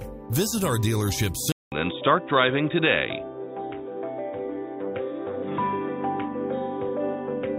Visit our dealership soon and start driving today.